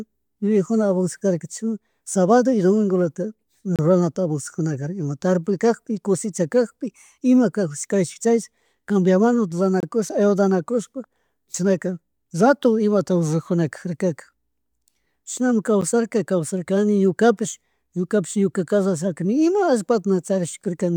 yuyak juna avansajirka chashna sabado y domingulata runata avanshajarikunaka ima tarpuy kagpi ima coshecha kakpi ima kakpi kayshuk chayshuk cambia mano runata kush ayudanakushpa chasnaka rato imata urakujunakajarkarka chishnami kawsarka, kawsarkani ñukapish ñukapish ñuka kallarashaka nima allpata na charsihparka